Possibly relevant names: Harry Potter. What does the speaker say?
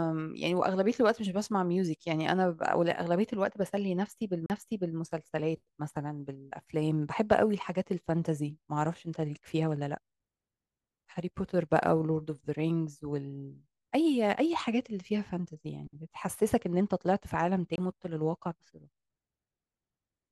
م- يعني واغلبية الوقت مش بسمع ميوزك يعني انا ب- أو لا، اغلبية الوقت بسلي نفسي بالمسلسلات مثلا بالافلام بحب قوي الحاجات الفانتازي ما اعرفش انت ليك فيها ولا لا هاري بوتر بقى ولورد اوف ذا رينجز وال اي اي حاجات اللي فيها فانتازي يعني بتحسسك ان انت طلعت في عالم يمت للواقع